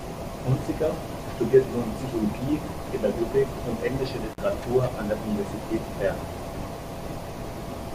Hunziker studierte nun Psychologie, Pädagogik und Englische Literatur an der Universität Bern.